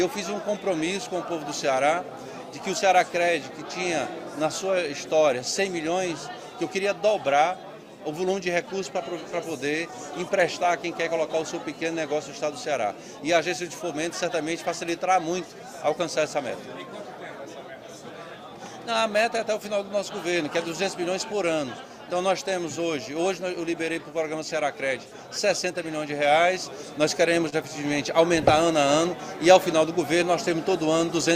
eu fiz um compromisso com o povo do Ceará de que o Ceará Crédito que tinha na sua história 100 milhões, que eu queria dobrar o volume de recursos para poder emprestar a quem quer colocar o seu pequeno negócio no estado do Ceará. E a agência de fomento certamente facilitará muito alcançar essa meta a meta é até o final do nosso governo, que é 200 milhões por ano. Então nós temos hoje, hoje eu liberei para o programa Ceará Crédito 60 milhões de reais, nós queremos efetivamente aumentar ano a ano e ao final do governo nós temos todo ano 200